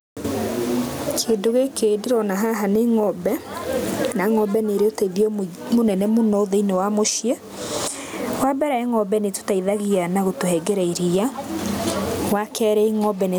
Kĩndũ gĩkĩ ndĩrona haha nĩ ngo'mbe na ngo'mbe nĩrĩ ũteithio mũnene mũno thĩiniĩ wa mũciĩ, wa mbere ngo'mbe nĩ ĩtũteithagia na gũtũhengere iria, wa kerĩ ngo'mbe nĩ